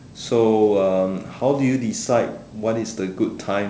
so um how do you decide what time